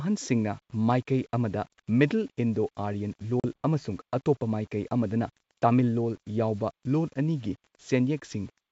ꯃꯥꯏꯀꯩ ꯑꯃꯗ middle Indo Aryan ꯂꯣꯜ, ꯑꯃꯁꯨꯡ ꯑꯇꯣꯞꯄ ꯃꯥꯏꯀꯩ ꯑꯃꯗꯅ ꯇꯥꯃꯤꯜ ꯂꯣꯜ ꯌꯥꯎꯕ ꯂꯣꯟ ꯑꯅꯤꯒꯤ ꯁꯦꯟꯌꯦꯛꯁꯤꯡ